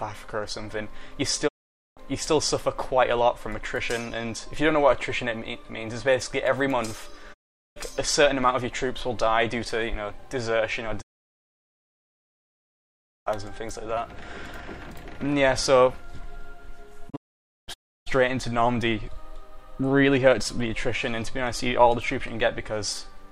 Africa or something, you still you still suffer quite a lot from attrition. And if you don't know what attrition it means, it's basically every month, a certain amount of your troops will die due to you know desertion or supplies and things like that. And yeah, so landing troops just straight into Normandy really hurts the attrition and to be honest you all the troops you can get because